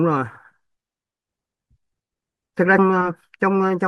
rồi thực ra trong ờ, trong ờ,